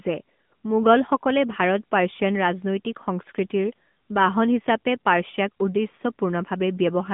যে মোগলসকলে ভাৰত পাৰ্ছিয়ান ৰাজনৈতিক সংস্কৃতিৰ বাহন হিচাপে পাৰ্ছিয়াক উদ্দেশ্যপূৰ্ণভাৱে ব্যৱহাৰ